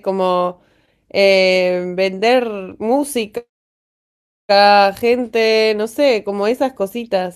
como eh, vender música, gente, no sé, como esas cositas.